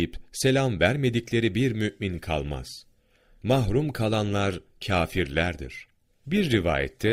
selam vermedikleri bir mümin kalmaz. Mahrum kalanlar kafirlerdir. Bir rivayette